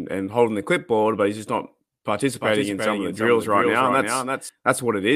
and holding the clipboard, but he's just not participating in some of the drills right now, and that's that's what it